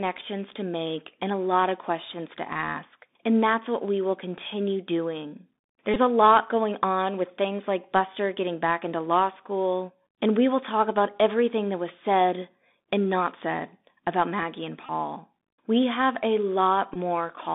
connections to make and a lot of questions to ask. And that's what we will continue doing. There's a lot going on with things like Buster getting back into law school, and we will talk about everything that was said and not said about Maggie and Paul. We have a lot more